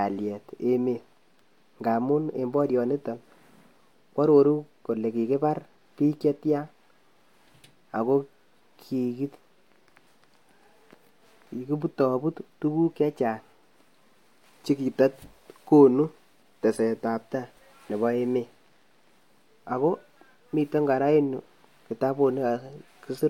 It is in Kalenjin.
kalyet emet. Ngamun en borionito koaroru kole kigibar biik chetyan ago kigi kigiputabut tuguk che chang che kitagonu tesetab ta nebo emet. Ago miten kora en yu kitabut ne, nekagisir